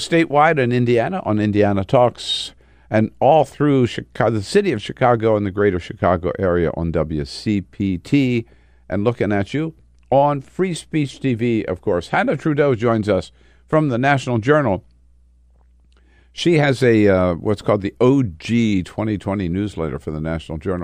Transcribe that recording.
statewide in Indiana on Indiana Talks and all through Chicago, the city of Chicago and the greater Chicago area on WCPT and looking at you on Free Speech TV, of course. Hanna Trudo joins us from the National Journal. She has a uh, what's called the OG 2020 newsletter for the National Journal,